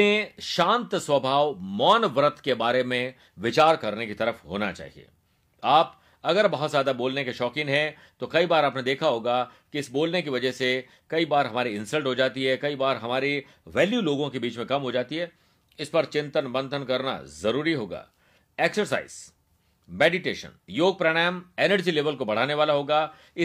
शांत स्वभाव मौन व्रत के बारे में विचार करने की तरफ होना चाहिए आप अगर बहुत ज़्यादा बोलने के शौकीन हैं तो कई बार आपने देखा होगा कि इस बोलने की वजह से कई बार हमारी इंसल्ट हो जाती है कई बार हमारी वैल्यू लोगों के बीच में कम हो जाती है इस पर चिंतन मंथन करना ज़रूरी होगा एक्सरसाइज मेडिटेशन योग प्राणायाम एनर्जी लेवल को बढ़ाने वाला होगा